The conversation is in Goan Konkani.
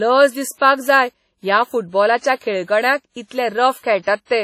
लज दिसपाक जाय ह्या फुटबॉलाच्या खेळगड्यांक इतले रफ खेळटात ते.